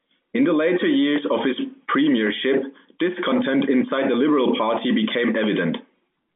In the later years of his premiership, discontent inside the Liberal Party became evident.